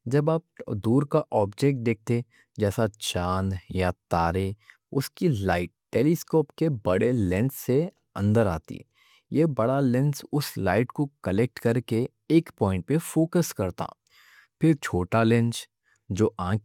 جب آپ دور کا آبجیکٹ دیکھتے، جیسا چاند یا تارے، اس کی لائٹ ٹیلیسکوپ کے بڑے لینس سے اندر آتی۔ یہ بڑا لینس اس لائٹ کو کلیکٹ کر کے ایک پوائنٹ پہ فوکس کرتا۔ پھر چھوٹا لینس جو آنکھ